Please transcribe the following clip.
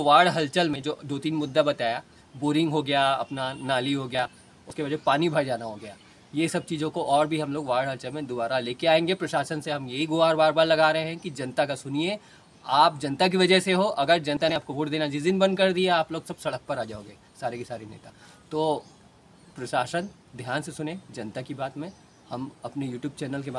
ward हलचल में जो दो तीन मुद्दा बताया बोरिंग हो गया अपना नाली हो गया उसके वजह पानी भर जाना हो गया ये सब चीज़ों को और भी हम लोग वार्ड हलचल में दोबारा लेके आएंगे प्रशासन से हम यही गुहार बार बार लगा रहे हैं कि जनता का सुनिए आप जनता की वजह से हो अगर जनता ने आपको वोट देना जिस दिन बंद कर दिया आप लोग सब सड़क पर आ जाओगे सारे के सारे नेता तो प्रशासन ध्यान से सुने जनता की बात में हम अपने यूट्यूब चैनल के